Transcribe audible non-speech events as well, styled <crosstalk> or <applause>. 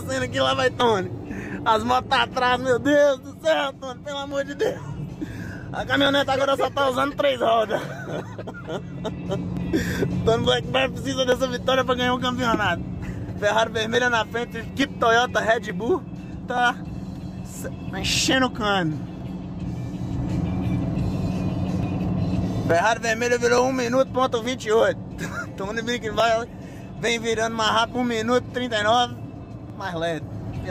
Senna aqui. lá vai Tony. As motos tá atrás, meu Deus do céu, Tony. Pelo amor de Deus. A caminhonete agora só tá usando três rodas. <laughs> Tony Blackburn precisa dessa vitória para ganhar o um campeonato. Ferrari vermelha na frente, equipe Toyota Red Bull tá enchendo o cano. Ferrari vermelha virou 1 minuto ponto 28. Tony Blackburn vem virando mais rápido 1 minuto 39. Mais lento.